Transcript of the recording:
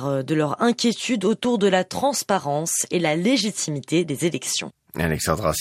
de leur inquiétude autour de la transparence et la légitimité des élections. Alexandra